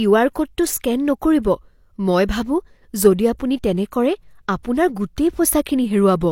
QR. ক'ডটো scan নকৰিব। মই ভাবোঁ যদি আপুনি তেনে কৰে, আপোনাৰ গোটেই পইচাখিনি হেৰুৱাব।